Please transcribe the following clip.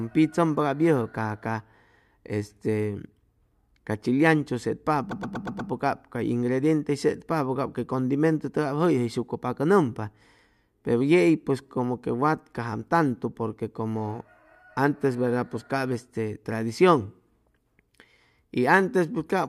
pitzʉmpa cap yʉjʉ caja ca este ca chilienchu setpapʉ cap cay ingrediente setpapʉ cay cay condimentu cap jʉyjʉyshucʉ pacʉ nʉmpa pero yei pues como que watcajaam tantu porque como que antes verda pues cap este tradicion y antes pues ca